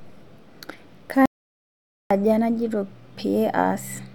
kaata aja naajita peyie aas